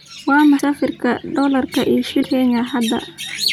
waa maxay sarifka dollarka iyo shilinka kenya hadda?